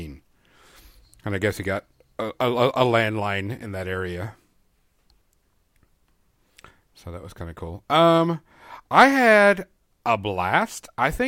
And I guess he got a, a, landline in that area. So that was kind of cool. Um, I had a blast. I think